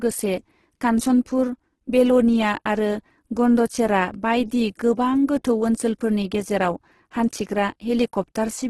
लोगोसे कान्चनपुर, बेल'निया आरो गन्डचेरा बायदि गोबां गोथौ ओनसोलफोरनि गेजेराव हान्थिग्रा हेलीकप्टार